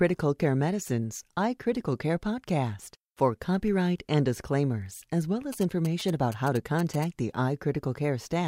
Critical Care Medicine's iCritical Care podcast. For copyright and disclaimers, as well as information about how to contact the iCritical Care staff,